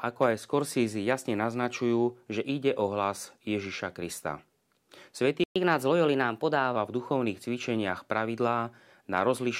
ako aj skorsízy, jasne naznačujú, že ide o hlas Ježiša Krista. Svetý Ignác Loyoli nám podáva v duchovných cvičeniach pravidlá, na